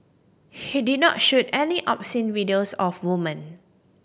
he did not shoot any obscene videos of woman